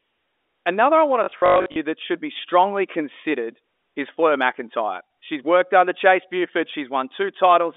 Another I want to throw at you that should be strongly considered is Fleur McIntyre. She's worked under Chase Buford. She's won two titles